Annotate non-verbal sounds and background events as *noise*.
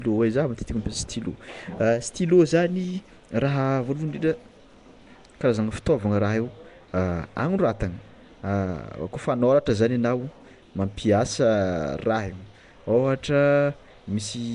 e zah matetiky mampiasa stylo, stylo zany *hesitation* karazagna fitaovana raha io agnoratagna *hesitation* kôfa agnoratra zany anao kôfa agnoratra zany anao mampiasa raha io, ôhatra misy